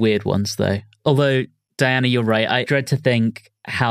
weird ones, though. Although Diana, you're right. I dread to think how